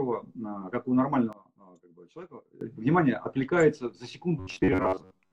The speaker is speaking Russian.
которого, а, как у нормального а, как бы, человека, внимание отвлекается за секунду четыре раза.